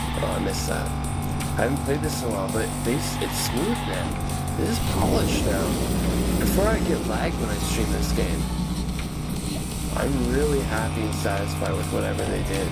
Oh, I missed that. I haven't played this in a while, but it's smooth now. This is polished now. Before I get lag when I stream this game, I'm really happy and satisfied with whatever they did.